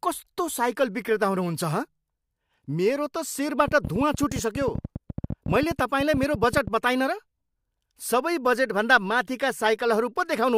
कस्तो साइकल विक्रेता हुनुहुन्छ, हँ? मेरो त शिरबाट धुवाँ छुटिसक्यो। मैले तपाईँलाई मेरो बजेट बताइनँ र? सबै बजेटभन्दा माथिका साइकलहरू पो देखाउनुहुन्छ